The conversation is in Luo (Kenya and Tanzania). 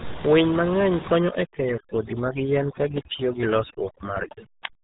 Winy mang'eny konyo e keyo kodhi mag yien ka gitiyo gi losruok margi.